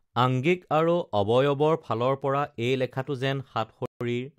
আংগিক আৰু অৱয়বৰ ফালৰপৰা এই লেখাটো যেন সাতসৰীৰ